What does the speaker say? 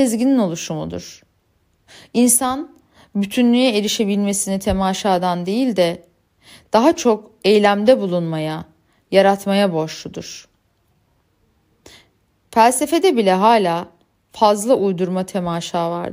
sezginin oluşumudur. İnsan bütünlüğe erişebilmesini temaşadan değil de daha çok eylemde bulunmaya, yaratmaya borçludur. Felsefede bile hala fazla uydurma temaşa